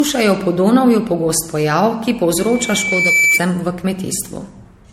Suša je v Podonavju pogost pojav, ki povzroča škodo predvsem v kmetijstvu.